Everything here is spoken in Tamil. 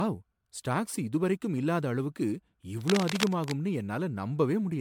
வாவ், ஸ்டாக்ஸ் இதுவரைக்கும் இல்லாத அளவுக்கு இவ்ளோ அதிகமாகும்னு என்னால நம்பவே முடியல!